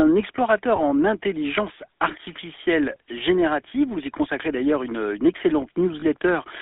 explorateur en intelligence artificielle générative. Vous y consacrez d'ailleurs une, excellente newsletter